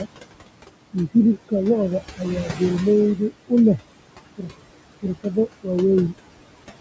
ah ee hilibka lo'da ayaa beeralayda u leh fursado waaweyn.